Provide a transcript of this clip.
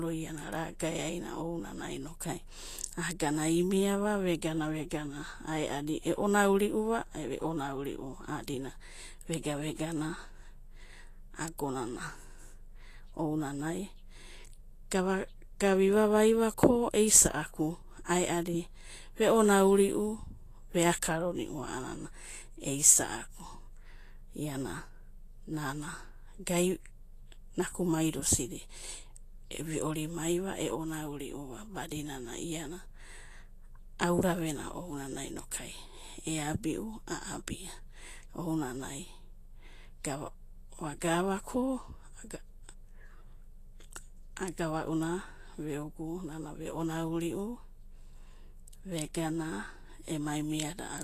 ero aragai'ainia ounana gana iniava egana egana aeadi eonau'iuva a'anana veonauriu a'adina vega vegana, agonana ounana gava ivavai vako eisa'aku aeadi ve onauriu, ve akaraniu a'anana eisa'aku aeadi ve onauriu, ve akaraniu a'anana eisa'aku. iana. nana. gai. nakumaida osida eviorimaiva, eviorimaiva, e'onau'rimaiva badinana ana aura venia ounana. Eabi'u, a'abia ounanai, gavagava ko agavauna veogu veonauriu vegana emai miada